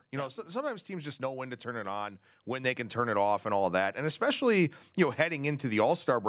You know, so, sometimes teams just know when to turn it on, when they can turn it off, and all of that. And especially, you know, heading into the All Star